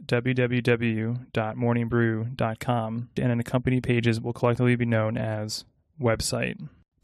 www.morningbrew.com, and an accompanying pages will collectively be known as website.